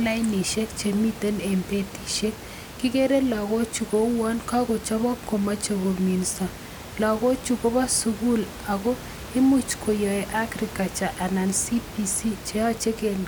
lainishek chemiten en betishek. Kikere lagochu kouan kakochabok komachei kominda. Lagochu Kobo sugul ago imuch koyaei agriculture anan CBC cheyachei